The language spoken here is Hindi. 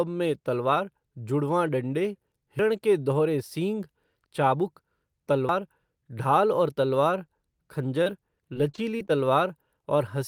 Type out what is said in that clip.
में तलवार, जुड़वां डंडे, हिरण के दोहरे सींग, चाबुक, तलवार, ढाल और तलवार, खंजर, लचीली तलवार और